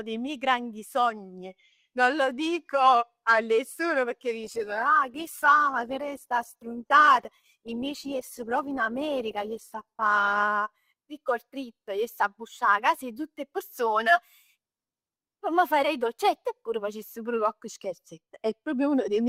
dei miei grandi sogni, non lo dico a nessuno pecchè diceno, ah che faj, che d'è sta strunzat, invece ij m' ne jess proprio in America, jess 'a fa trick or treat, jess 'a bussà 'a casa 'e tutt 'e person, p' m' fa dà 'e dolcett e poj facess pur cocche scherzetto, è proprio uno dei miei